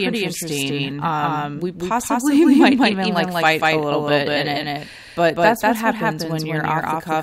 pretty interesting. Um, we possibly might even like fight a little bit in it, but that's what happens when you're off the